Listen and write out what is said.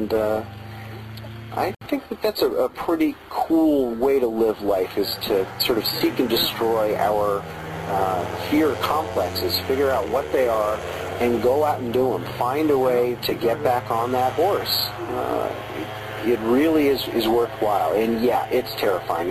uh, I think that that's a, a, pretty cool way to live life is to sort of seek and destroy our uh, fear complexes, figure out what they are, and go out and do them. Find a way to get back on that horse uh, it really is, is worthwhile. And yeah, it's terrifying.